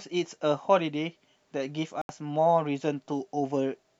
it's a holiday that gives us more reason to overeat